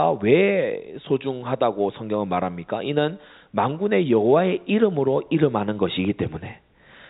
왜 소중하다고 성경은 말합니까? 이는 만군의 여호와의 이름으로 이름하는 것이기 때문에